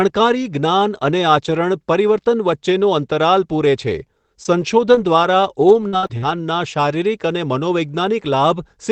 જાણકારી જ્ઞાન અને આચરણ પરીવર્તન વચ્ચેનો અંતરાલ પૂરે છે સંશોધન દ્વારા ઓમના ધ્યાનના શારીરિક અને મનોવૈજ્ઞાનિક લાભ